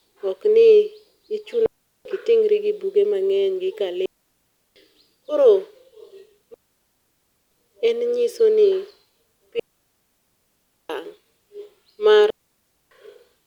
okni ichuno nyaki iting'ri gi buge mang'eny gi kalembe. Koro en ng'iso ni okang' mar